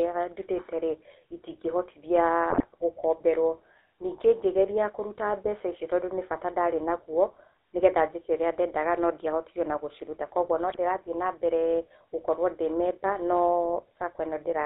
ndundĩte rĩ itingĩhotithia gũkomberwo, ningĩ ngĩgeria kũruta mbeca icio tondũ nĩ bata ndarĩ naguo nĩgetha njĩke ũrĩa ndendaga no ndiahotire ona gũcirita kwoguo no ndĩtathiĩ ma mbere gũkorwo ndĩ member no Sacco ĩno